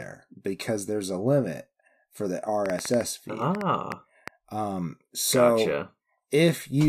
there because there's a limit for the RSS feed. Ah. Um, so gotcha. if